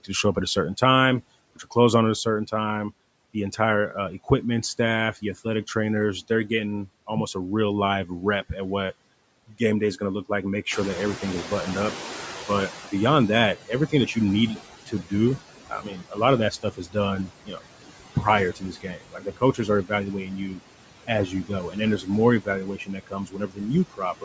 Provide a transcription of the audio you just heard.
to show up at a certain time, put your clothes on at a certain time. The entire uh, equipment staff, the athletic trainers, they're getting almost a real live rep at what game day is going to look like, make sure that everything is buttoned up. But beyond that, everything that you need to do, I mean, a lot of that stuff is done, you know, prior to this game. Like the coaches are evaluating you as you go. And then there's more evaluation that comes whenever the new crop